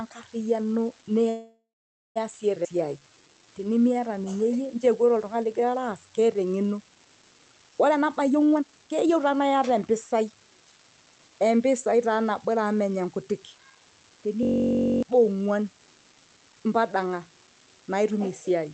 wenkariyiano niasie taa siai tinimiata ninye iyie nchoo eku ore oltung'ani lingirara aas keeta eng'eno wore enabayie ong'uan keyieu taa naa iyata empisai empisai taa nabore amu menya inkutik teniata baa ong'uan impadang'a naa itum esiai.